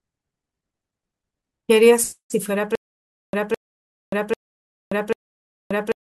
¿Qué harías si fuera